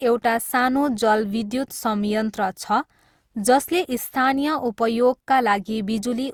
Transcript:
एउटा सानो जलविद्युत संयन्त्र छ जसले स्थानीय उपयोगका लागि बिजुली